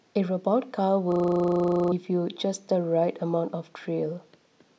a robot car would give you just the right amount of thrill